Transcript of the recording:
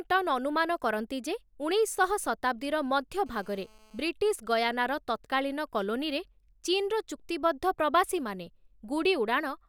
ଅନୁମାନ କରନ୍ତି ଯେ, ଉଣେଇଶଶହ ଶତାବ୍ଦୀର ମଧ୍ୟଭାଗରେ ବ୍ରିଟିଶ ଗୟାନାର ତତ୍କାଳୀନ କଲୋନୀରେ ଚୀନ୍‌ର ଚୁକ୍ତିବଦ୍ଧ ପ୍ରବାସୀମାନେ ଗୁଡ଼ି ଉଡ଼ାଣ